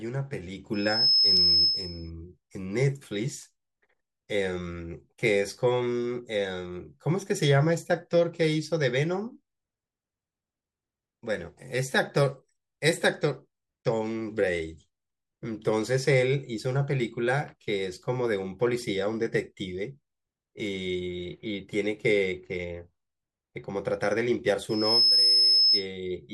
una película en, en, en Netflix em, que es con, em, ¿cómo es que se llama este actor que hizo de Venom? Bueno, este actor, este actor, Tom Brady. Entonces él hizo una película que es como de un policía, un detective, y, y tiene que, que, que como tratar de limpiar su nombre, eh,